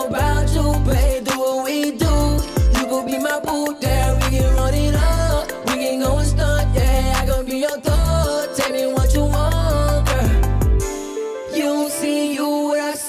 put there we can run it up. We can go and stunt, yeah. I gon' be your thought. Tell me what you want, girl. You don't see you what I